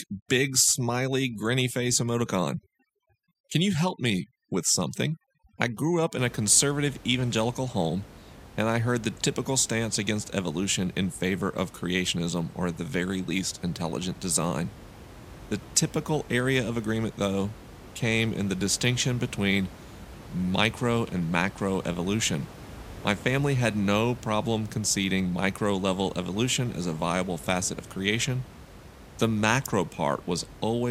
big smiley, grinny face emoticon. Can you help me with something? I grew up in a conservative evangelical home, and I heard the typical stance against evolution in favor of creationism, or at the very least, intelligent design. The typical area of agreement, though, came in the distinction between micro and macro evolution. My family had no problem conceding micro level evolution as a viable facet of creation. The macro part was always